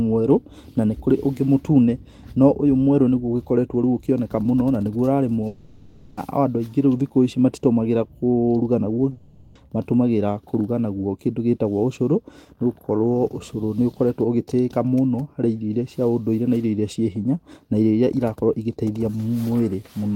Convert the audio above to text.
mwerũ na nĩ kũrĩ ũngĩ mũtune, no ũyũ mwerũ niguo ũkoretwo rĩu ũkĩoneka mũno na nĩguo ũrarĩmwo nao andũ aingĩ rĩu thikũ ici matitũmagĩra kũũruga naguo matũmagĩra kũruga naguo kĩndũ gĩtagwo ũcũrũ nĩ gũkorwo ũcũrũ nĩ ũkoretwo ũgĩtĩĩka mũno harĩ irio iria cia ũndũire na irio iria cirĩ hinya, na irio iria cirakorwo cigĩteithia mwiri mũno.